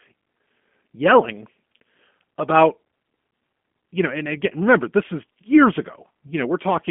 yelling about you know and again remember this is years ago you know we're talking